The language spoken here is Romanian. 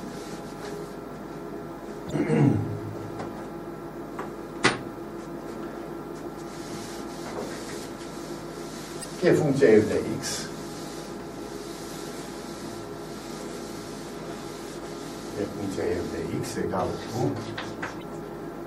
E funcția f de x x cu